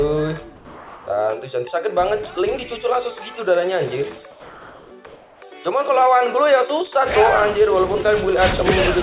santuy santuy santuy sakit banget link dicucul langsung segitu darahnya anjir cuman kalau lawan gue ya susah tuh anjir walaupun kalian build item udah